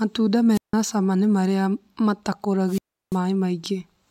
Matunda mena cama nĩ marĩa matakũragio maĩ maingĩ